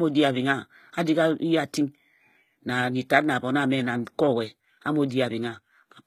mo di abhing a, a di ye ating na nji tat na abhon ame na nkae owe a mo di a bhing wa. Papa